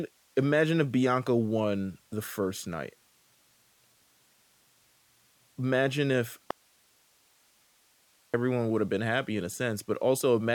imagine if Bianca won the first night. Imagine if everyone would have been happy in a sense, but also